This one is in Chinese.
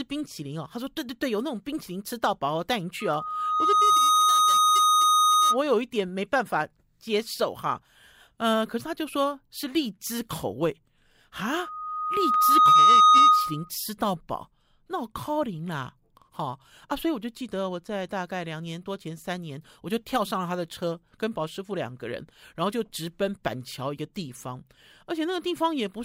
冰淇淋哦？”他说：“对对对，有那种冰淇淋吃到饱，我带你去哦。”我说：“冰淇淋吃到饱，这个这个我有一点没办法接受哈。”呃，可是他就说是荔枝口味，啊，荔枝口味冰淇淋吃到饱，闹 c a l l i 啦，哈啊，所以我就记得我在大概两年多前三年，我就跳上了他的车，跟宝师傅两个人，然后就直奔板桥一个地方，而且那个地方也不